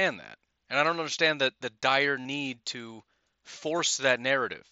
that. And I don't understand that the dire need to force that narrative.